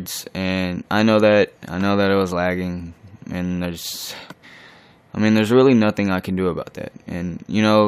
and I know that I know that it was lagging and there's I mean, there's really nothing I can do about that. And you know,